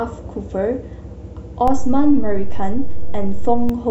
Duff Cooper Osman Merican and Fong Hoe